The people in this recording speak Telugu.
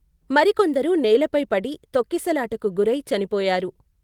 మరికొందరు నేలపై పడి, తొక్కిసలాటకు గురై చనిపోయారు.